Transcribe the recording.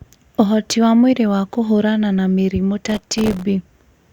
ũhoti wa mwĩrĩ wa kũhũũrana na mĩrimũ ta TB.